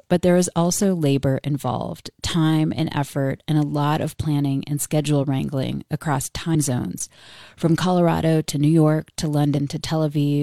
but there is also labor involved time and effort, and a lot of planning and schedule wrangling across time zones from Colorado to New York to London to Tel Aviv